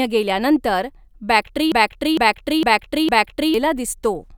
गेल्यानंतर बॅक्ट्रियन झालेला दिसतो.